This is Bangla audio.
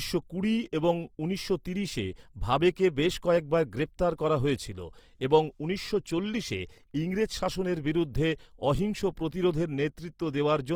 উনিশশো কুড়ি এবং উনিশশো তিরিশে ভাবেকে বেশ কয়েকবার গ্রেপ্তার করা হয়েছিল এবং উনিশশো চল্লিশে ইংরেজ শাসনের বিরুদ্ধে অহিংস প্রতিরোধের নেতৃত্ব দেওয়ার